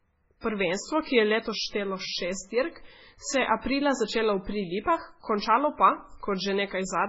Prvenstvo, ki je letos štelo šest dirk, se je aprila začelo v Prilipah, končalo pa, kot že nekaj